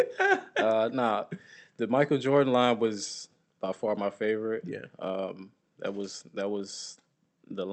that. Uh, nah, the Michael Jordan line was by far my favorite. Yeah. Um, that was that was the